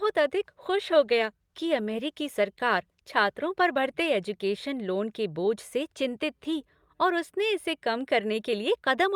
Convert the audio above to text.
अधिक खुश हो गया कि अमेरिकी सरकार छात्रों पर बढ़ते एजुकेशन लोन के बोझ से चिंतित थी और उसने इसे कम करने के लिए कदम